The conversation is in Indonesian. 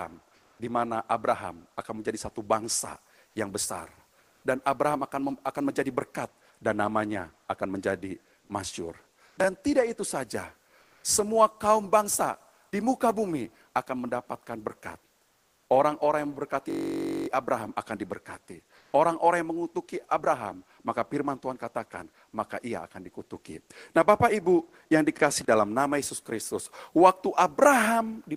di mana Abraham akan menjadi satu bangsa yang besar. Dan Abraham akan akan menjadi berkat dan namanya akan menjadi masyur. Dan tidak itu saja, semua kaum bangsa di muka bumi akan mendapatkan berkat. Orang-orang yang memberkati Abraham akan diberkati. Orang-orang yang mengutuki Abraham, maka firman Tuhan katakan, maka ia akan dikutuki. Nah Bapak Ibu yang dikasih dalam nama Yesus Kristus, waktu Abraham